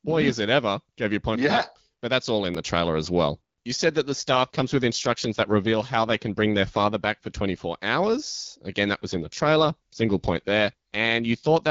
Boy, mm-hmm. is it ever. Gave you a point yeah. for that. But that's all in the trailer as well. You said that the staff comes with instructions that reveal how they can bring their father back for 24 hours. Again, that was in the trailer, single point there. And you thought that